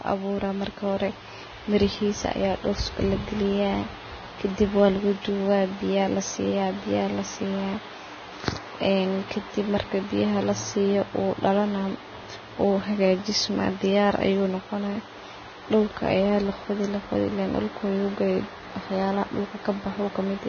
aburaah marka hore, mirahisa ayaa dulka lagaliyaah, kadib walugudugaah , biyaa alasiyaah , kadib marki biyaha lasiyo diyar ayuu noqonaah , usobaxaah uu weynanna uu ficnana u dalanh uu hagajismaah . Diyar ayuu noqonaah waxyalaha dulka kabaxo uu kamid